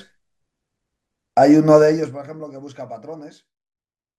Hay uno de ellos, por ejemplo, que busca patrones.